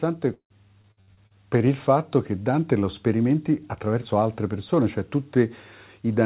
interessante per il fatto che Dante lo sperimenti attraverso altre persone, cioè tutti i